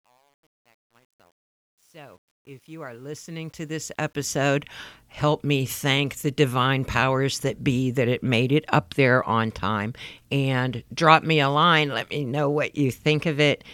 all the tech myself. So if you are listening to this episode, help me thank the divine powers that be that it made it up there on time and drop me a line let me know what you think of it